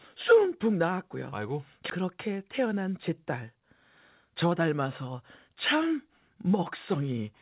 숨 푹 나왔고요. 아이고. 그렇게 태어난 제 딸. 저 닮아서 참 먹성이